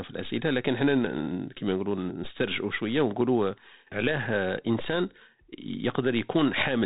في الاسئله لكن حنا كما نقولوا نسترجعوا شويه ونقولوا آه، علاه آه، انسان يقدر يكون حامل